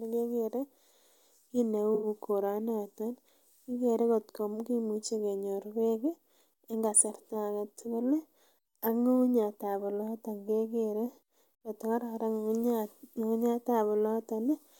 kegere kiit neu koronoton kigere gotoimuch kenyor beek en kasarta agetugul ak ngungunyat ab olotet kegere got kokararan ng'ung'unyat ab olotet